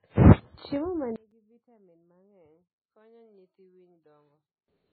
Chiemo ma nigi vitamin mang'eny konyo nyithii winy dongo.